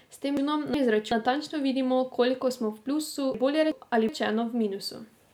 S tem izračunom natančno vidimo, koliko smo v plusu ali, bolje rečeno, v minusu.